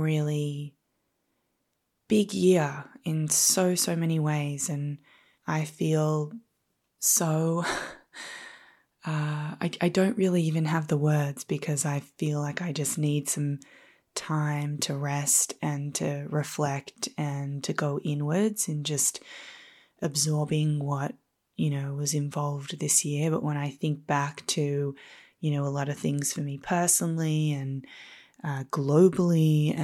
really big year in so, so many ways. And I feel so uh, I, I don't really even have the words because I feel like I just need some time to rest and to reflect and to go inwards and just absorbing what you know was involved this year but when i think back to you know a lot of things for me personally and uh, globally